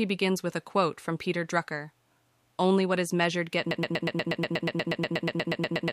begins with a quote from Peter Drucker Only what is measured get